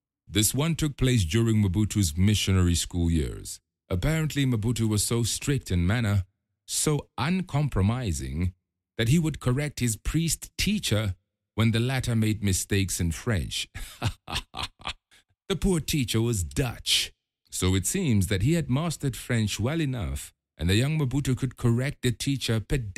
This one took place during Mobutu's missionary school years. Apparently, Mobutu was so strict in manner, so uncompromising, that he would correct his priest teacher when the latter made mistakes in French. the poor teacher was Dutch, so it seems that he had mastered French well enough, and the young Mobutu could correct the teacher